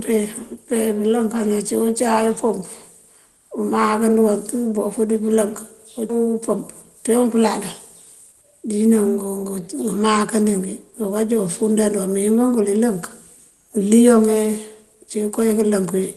bëreŋ, umpee bëlënkan ací ucaay umpëmp maa nguumbëliyeng abof dí bëlënkan. umpëmp, peewun pëlal. Din umaankandínin karunkanja ufuundaand mee uwinëwël ilënk. Uliyoŋ ací koowi këëlënk